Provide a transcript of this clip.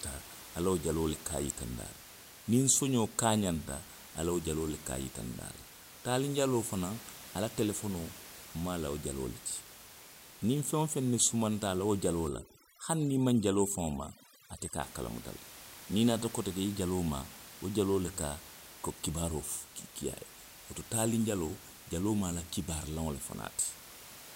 warata. a la wo jaloo le ka a yitandi a la. Niŋ foňoo kaaxanta, a la wo jaloo le a yitandi a la. taaliŋ jaloo fanaŋ, a la telefonoo mu a la wo jaloo le ti. Niŋ feŋ woo feŋ ne sumanta a la wo jaloo la. hani niŋ i maŋ jaloo faŋo maa. niŋ i naata kotenke i ye jaloo maa, wo jaloo le ka kibaaroo fu, kii a ye. Woto taaliŋ jaloo. jaloo mu a la kibaarilaŋo le fanaŋ ti i